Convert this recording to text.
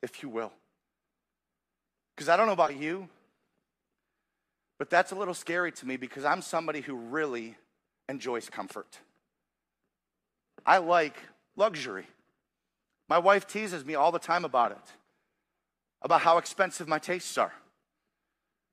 if you will? Because I don't know about you, but that's a little scary to me because I'm somebody who really enjoys comfort. I like luxury. My wife teases me all the time about it, about how expensive my tastes are